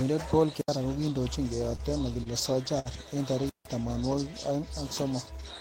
Paul kihara kokindojin keyotei nekile SOJAR eng tarikit tamanwakik aemg ak somok.